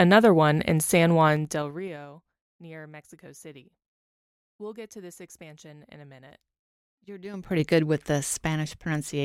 another one in San Juan del Rio near Mexico City. We'll get to this expansion in a minute. You're doing pretty good with the Spanish pronunciation.